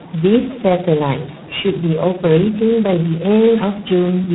these satellites should be operating by the end of June